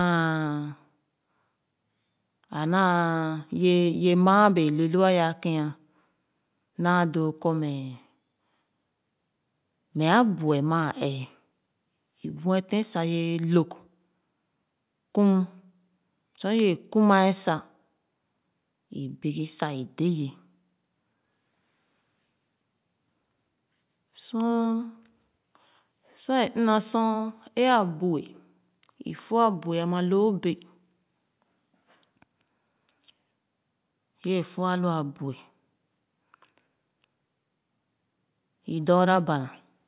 Dàn, anàn, ye, ye maa abee le lo aya kɛn, anà dòò kɔ mɛ mɛ buɛ maa ɛɛ ē buɛtèn sa ye lōg kum sor ye kuma sa ibigi sa i de ye sor sor ina sor a buɛ i fo abué ama loo bèè ye foa lo abuɛ’ i dɔɔra bara